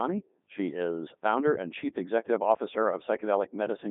She is founder and chief executive officer of Psychedelic Medicine